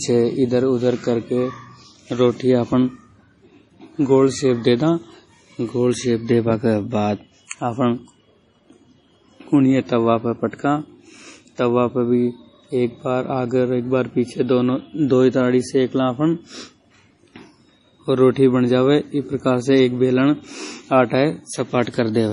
ऊपर नीचे करके ,रोटी ये गोल शेप दे दा । गोल शेप दे बा के बाद आफ़न तव्वा पे पटक दा। ई प्रकार से एक बेलन आटा ये सपाट कर देवे।